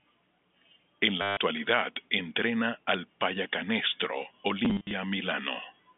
En la actualidad entrena al Pallacanestro Olimpia Milano.